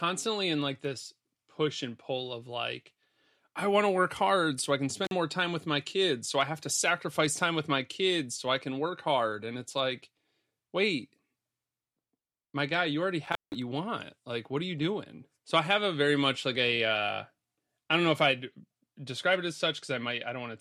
constantly in like this push and pull of like, I want to work hard so I can spend more time with my kids. So I have to sacrifice time with my kids so I can work hard. And it's like, wait, my guy, you already you want. Like, what are you doing? So I have a very much like a, uh, I don't know if I'd describe it as such because I might I don't want